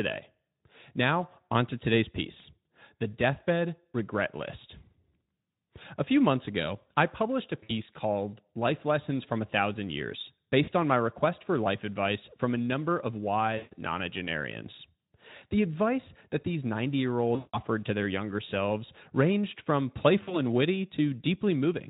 today. Now, on to today's piece, the deathbed regret list. A few months ago, I published a piece called Life Lessons from a Thousand Years, based on my request for life advice from a number of wise nonagenarians. The advice that these 90 year olds offered to their younger selves ranged from playful and witty to deeply moving.